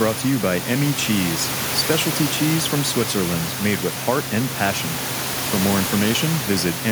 brought to you by Emmi Cheese, specialty cheese from Switzerland made with heart and passion. For more information, visit